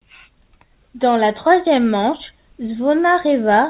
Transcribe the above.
Dans la troisième manche, Zvonareva